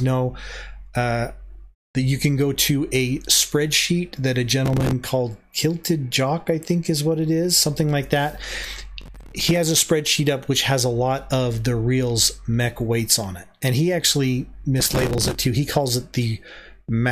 know uh, that you can go to a spreadsheet that a gentleman called KiltedJock, I think is what it is, something like that. He has a spreadsheet up which has a lot of the reels mech weights on it. And he actually mislabels it too. He calls it the Mac,